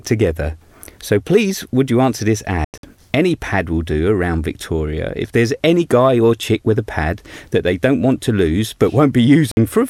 together. So please, would you answer this ad? Any pad will do around Victoria. If there's any guy or chick with a pad that they don't want to lose but won't be using for a